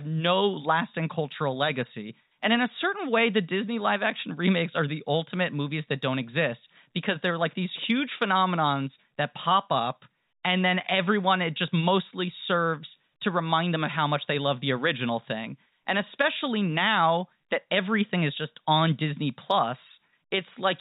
no lasting cultural legacy. And in a certain way, the Disney live action remakes are the ultimate movies that don't exist because they're like these huge phenomenons that pop up, and then everyone, it just mostly serves to remind them of how much they love the original thing. And especially now that everything is just on Disney Plus, it's like